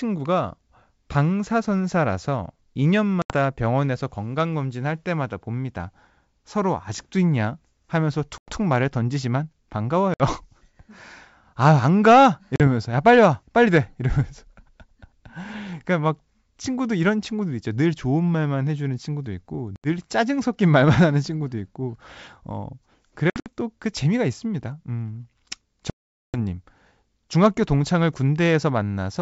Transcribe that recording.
친구가 방사선사라서 2년마다 병원에서 건강검진할 때마다 봅니다. 서로 아직도 있냐 하면서 툭툭 말을 던지지만 반가워요. 아, 안 가! 이러면서. 야, 빨리 와! 빨리 돼! 이러면서. 그니까막 친구도 이런 친구들 있죠. 늘 좋은 말만 해주는 친구도 있고, 늘 짜증 섞인 말만 하는 친구도 있고, 어, 그래도 또 그 재미가 있습니다. 음. 정진권님, 중학교 동창을 군대에서 만나서